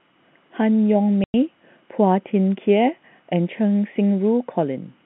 Han Yong May Phua Thin Kiay and Cheng Xinru Colin